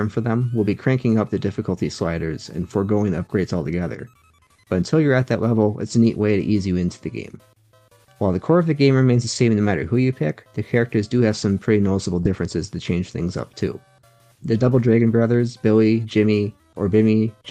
for them, will be cranking up the difficulty sliders and foregoing the upgrades altogether. But until you're at that level, it's a neat way to ease you into the game. While the core of the game remains the same no matter who you pick, the characters do have some pretty noticeable differences to change things up too. The Double Dragon Brothers, Billy, Jimmy, or Bimmy,